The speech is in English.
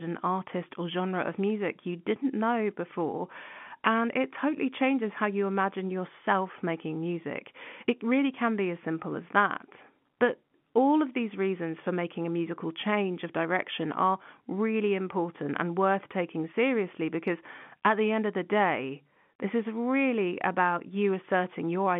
an artist or genre of music you didn't know before, and it totally changes how you imagine yourself making music. It really can be as simple as that. All of these reasons for making a musical change of direction are really important and worth taking seriously because at the end of the day, this is really about you asserting your